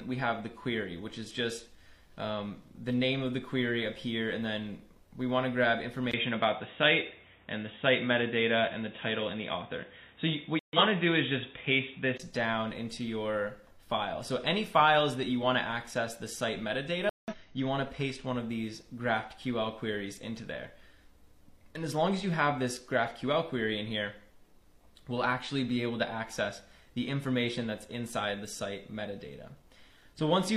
we have the query, which is just um, the name of the query up here, and then we want to grab information about the site and the site metadata and the title and the author. So you, what wanna do is just paste this down into your file. So any files that you wanna access the site metadata, you wanna paste one of these GraphQL queries into there. And as long as you have this GraphQL query in here, we'll actually be able to access the information that's inside the site metadata. So once you